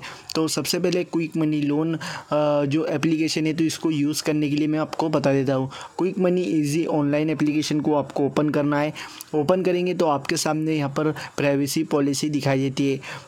तो सबसे पहले क्विक मनी लोन जो एप्लीकेशन है तो इसको यूज़ करने के लिए मैं आपको बता देता हूँ quick money easy online application को आपको ओपन करना है ओपन करेंगे तो आपके सामने यहाँ पर प्राइवेसी पॉलिसी दिखाई देती है